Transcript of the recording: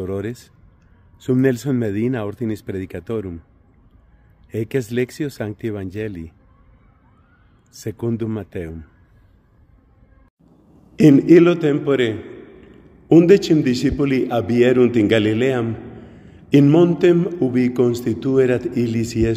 sorores, sum Nelson Medina ordinis predicatorum, eques lexio sancti evangelii, secundum Mateum. In illo tempore, undecim discipuli abierunt in Galileam, in montem ubi constituerat illis